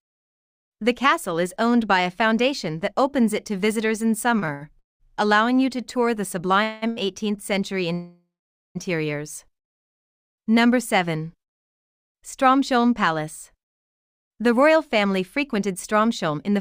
The castle is owned by a foundation that opens it to visitors in summer, allowing you to tour the sublime 18th century interiors. Number 7. Strömsholm Palace. The royal family frequented Strömsholm in the